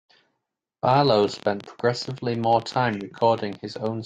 Barlow spent progressively more time recording his own